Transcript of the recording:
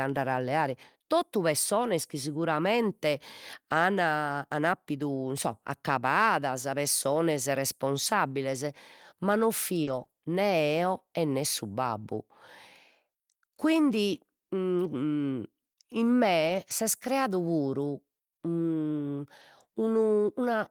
l'andare a leare, totu pessonas chi seguramente an an appidu insomma accabadas, pessonas responsabbiles, ma non fio nè eo e nè su babbu, quindi in me s'est creadu puru unu una